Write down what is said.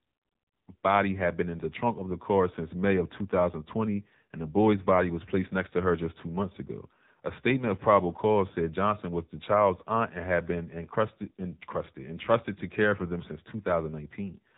body had been in the trunk of the car since May of 2020 and the boy's body was placed next to her just two months ago. A statement of probable cause said Johnson was the child's aunt and had been encrusted, encrusted, entrusted to care for them since 2019.